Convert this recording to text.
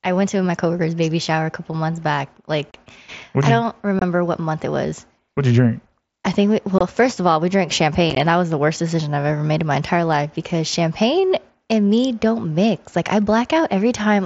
I went to my coworker's baby shower a couple months back. Like What'd I you- don't remember what month it was. What'd you drink? I think we well, first of all, we drank champagne and that was the worst decision I've ever made in my entire life because champagne and me don't mix. Like I black out every time